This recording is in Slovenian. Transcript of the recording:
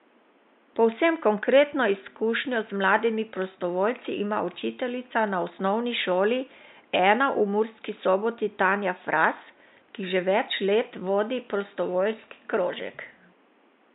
Povsem konkretno izkušnjo z mladimi prostovoljci ima učiteljica na Osnovni šoli I v Murski Soboti Tanja Fras, ki že več let vodi prostovoljski krožek.